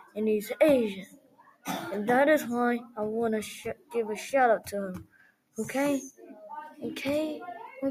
and he's Asian. And that is why I want to sh- give a shout out to him. Okay? Okay?